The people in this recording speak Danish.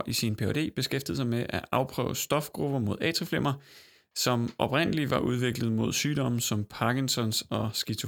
i sin Ph.D. beskæftiget sig med at afprøve stofgrupper mod atriflimmer, som oprindeligt var udviklet mod sygdomme som Parkinsons og skizofreni.